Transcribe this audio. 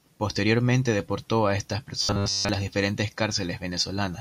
Posteriormente deportó a estas personas a las diferentes cárceles venezolanas.